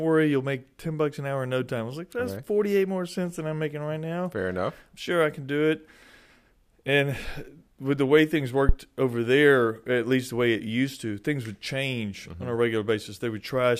worry, you'll make ten bucks an hour in no time." I was like, "That's forty-eight more cents than I'm making right now." Fair enough. I'm sure I can do it. And with the way things worked over there, at least the way it used to, things would change mm-hmm. on a mm-hmm. regular basis. They would try